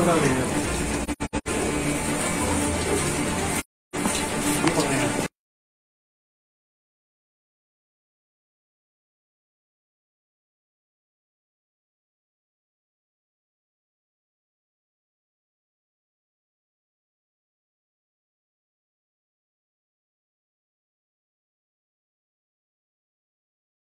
का